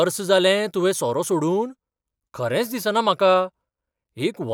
वर्स जालें तुवें सोरो सोडून? खरेंच दिसना म्हाका! एक